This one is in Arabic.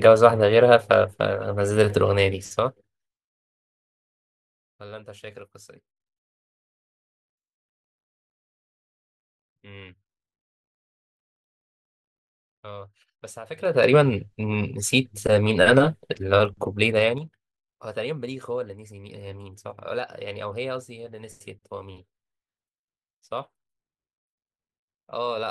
يتجوز واحدة غيرها ف... فنزلت الأغنية دي صح؟ ولا أنت مش فاكر القصة دي؟ امم اه بس على فكرة تقريبا نسيت مين أنا اللي هو الكوبليه ده يعني هو تقريبا بليغ هو اللي نسي مين هي مين صح؟ أو لا يعني أو هي قصدي هي اللي نسيت هو مين صح؟ اه لا